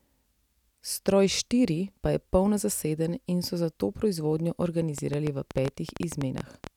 Stroj štiri pa je polno zaseden in so zato proizvodnjo organizirali v petih izmenah.